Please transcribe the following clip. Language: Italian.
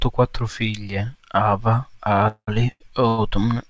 quattro figlie, Ava, Ali, Autumn